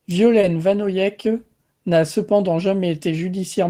Violaine Vanoyeke n'a cependant jamais été judiciairement